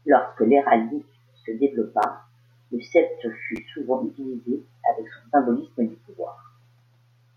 Lorsque l'héraldique se développa, le sceptre fut souvent utilisé avec son symbolisme du pouvoir.